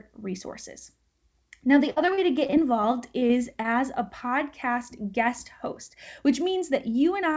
resources. Now, the other way to get involved is as a podcast guest host, which means that you and